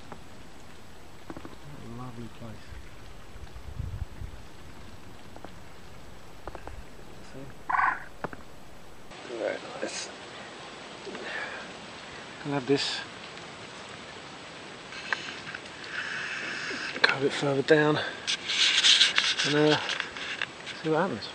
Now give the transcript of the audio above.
What a lovely place. See? let's. I'll have this. Go a bit further down and uh, see what happens.